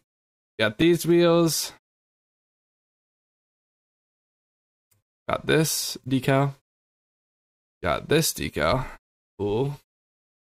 Got these wheels. Got this decal. Got this decal. Cool.